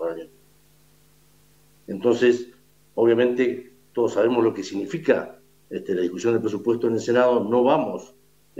para el año. Entonces, obviamente, todos sabemos lo que significa este, la discusión del presupuesto en el Senado, no vamos